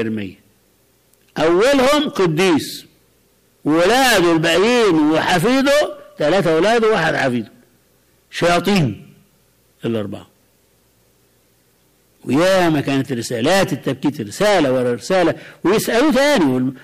إرميا أولهم قديس ولاده الباقيين وحفيده ثلاثة أولاده وواحد حفيده شياطين الأربعة وياما كانت رسالات التبكيت رسالة ورا رسالة ويسألوه تاني